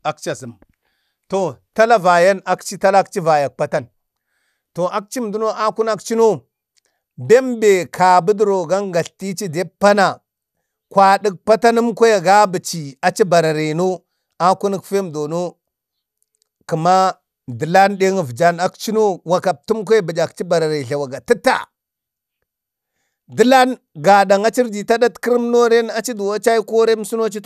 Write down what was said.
akci zam. To tala vayan akci tala vayak patan. To akcim dəno a kunakchno, bembe kabuduro gangajltikci doppana, kwadək patanəmna gabachi achi banareno akunuk femdono kəma dəlan ɗeng afjan akci no wakaptan kwaya duyakci bararet jlawaga təta. Dəlen gada aci ərditu ɗe aɗatkaram no ram aci duwan acaiko remsəno aci